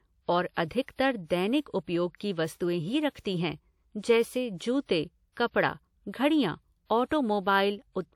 और अधिकतर दैनिक उपयोग की वस्तुएँ ही रखती हैं, जैसे जूते, कपड़ा, घड़ियां, ऑटोमोबाइल